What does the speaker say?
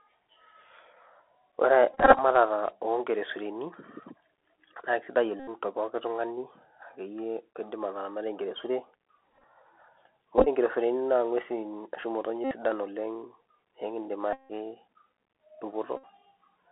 Ore eramatata oo nkeresureni naa kisidai oleng' te pookin tung'ani akeyie oidim ataramata enkeresure. Ore nkeresureni naa ng'uesin ashu motonyik sidan oleng' nee kiindim ayaki dupoto